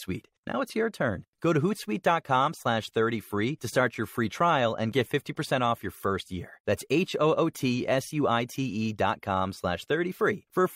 Hootsuite. Now it's your turn. Go to hootsuite.com slash 30 free to start your free trial and get 50% off your first year. That's H O O T S U I T E dot com slash 30 free for a